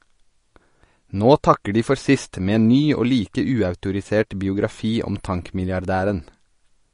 Nå takker de for sist, med en ny og like uautorisert biografi om tankmilliardæren.